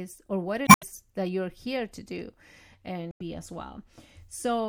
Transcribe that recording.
is or what it is that you're here to do and be as well so